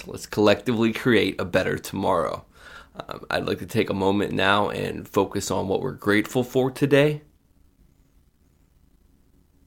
Let's collectively create a better tomorrow. Um, I'd like to take a moment now and focus on what we're grateful for today.